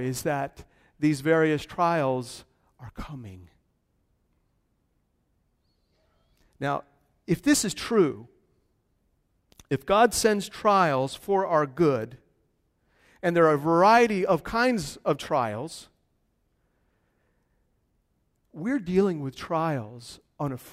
is that these various trials are coming. Now, if this is true, if God sends trials for our good, and there are a variety of kinds of trials, we're dealing with trials on a